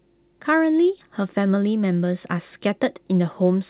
currently her family members are scattered in the homes